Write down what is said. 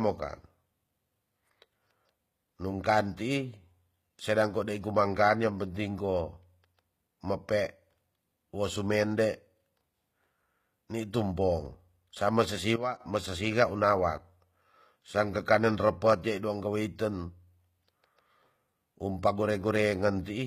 mo ka nung kanti sedeng kode kumang kan yang penting ko mape wo sumende nitu mpong same sasiwa mesasiga unawak sang kekanen repot jedong keweiten umpa gore goregan tii